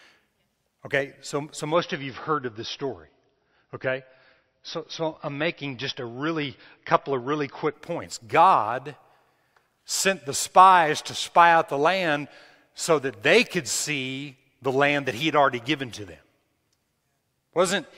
Okay, so, so most of you have heard of this story, okay? So, so I'm making just a really couple of really quick points. God sent the spies to spy out the land so that they could see the land that he had already given to them. Wasn't,